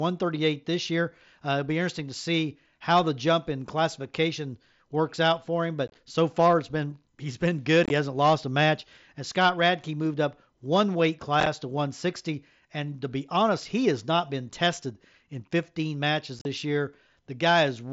138 this year. Uh, it'll be interesting to see how the jump in classification works out for him. But so far, it's been he's been good. He hasn't lost a match. And Scott Radke moved up one weight class to 160. And to be honest, he has not been tested in 15 matches this year. The guy has